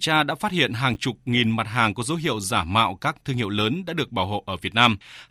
tra đã phát hiện hàng chục nghìn mặt hàng có dấu hiệu giả mạo các thương hiệu lớn đã được bảo hộ ở Việt Nam.